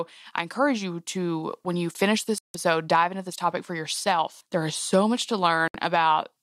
I encourage you to, when you finish this episode, dive into this topic for yourself. There is so much to learn about